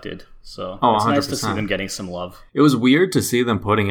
so oh, it's 100%. nice to see them getting some love. It was weird to see them putting